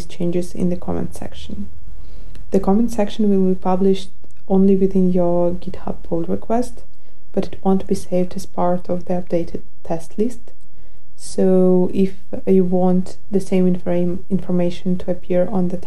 changes in the comment section. The comment section will be published only within your GitHub pull request, but it won't be saved as part of the updated test list. So if you want the same inform information to appear on the